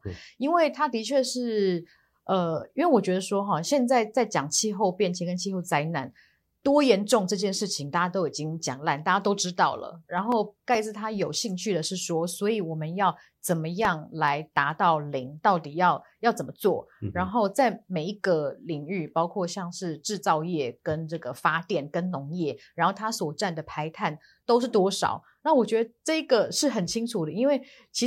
因为它的确是，呃，因为我觉得说哈，现在在讲气候变迁跟气候灾难。多严重这件事情，大家都已经讲烂，大家都知道了。然后盖茨他有兴趣的是说，所以我们要怎么样来达到零？到底要要怎么做？然后在每一个领域，包括像是制造业跟这个发电跟农业，然后它所占的排碳都是多少？那我觉得这个是很清楚的，因为其